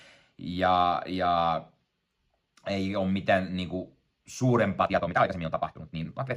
Ja, ja ei ole mitään niin kuin, suurempaa tietoa, mitä aikaisemmin on tapahtunut, niin ajattelin, että